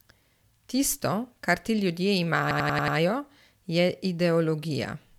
Tisto, kar ti ljudje imajo, je ideologija.